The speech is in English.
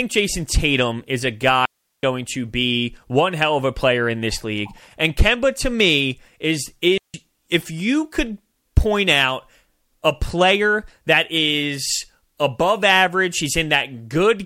Jayson Tatum is a guy going to be one hell of a player in this league. And Kemba to me is is if you could point out a player that is above average. He's in that good